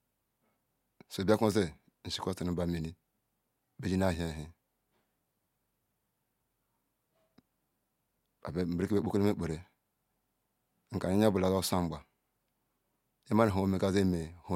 sibekwan zel nu shi izw an sinu mini beji ahenhen nkanu yobula zen osu alm ban yo bola zen me hun